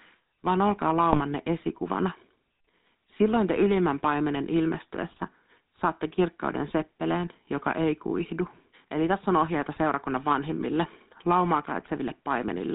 vaan olkaa laumanne esikuvana. Silloin te ylimmän paimenen ilmestyessä saatte kirkkauden seppeleen, joka ei kuihdu. Eli tässä on ohjeita seurakunnan vanhimmille, laumaa kaitseville paimenille.